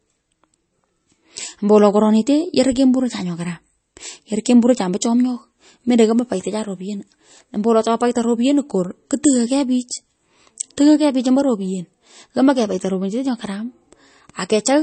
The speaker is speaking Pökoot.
ombo wolo korenete yoroi kemborocho nyo karam. igoro. kemburocha embo chomyogh. mendo yomoi peitecha ropyenu ombolo to paita ropyenu kor ku tighoi kei pich. tighoi kei pich ombo ropyen. Vomoi kepaita rupyenichete nyo karam ake chagh